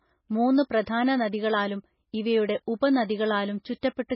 മൂന്നു പ്രധാന നദികളാലും ഇവയുടെ ഉപ നദികളാലും ചുറ്റപ്പെട്ടു